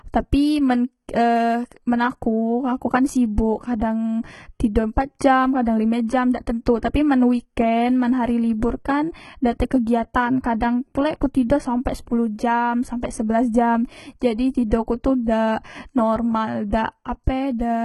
tapi men e men aku aku kan sibok kadang tido pat jam kadang lime jam dak tentu tapi men weekend men hari libor kan dak tek kegiatan kadang pulek ku tido sampek sepuluh jam sampek sebelas jam jadi tidoku tu dak normal dak ape dak